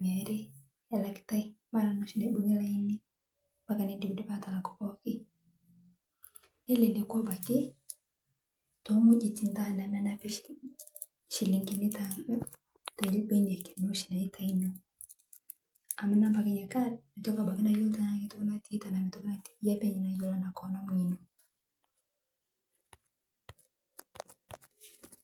naitumiari elakitai eibungutai mpaka noshi neidipi laini mpaka nindipdip atalak pooki nelelekuu abaki te nghojitin nenapii shi shilinginii telbenia loshii naa eitai amu inap ake inia kaad meitoki abaki nayoloo tanaa keitoki natii tanaa meitoki natii yie akee apeny koon eyoloo anaa koon